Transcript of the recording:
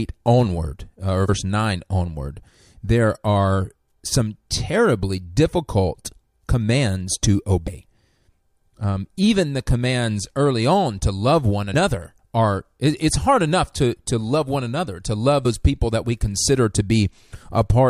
8 onward, uh, or verse 9 onward, there are some terribly difficult commands to obey. Um, even the commands early on to love one another are it, it's hard enough to to love one another, to love those people that we consider to be a part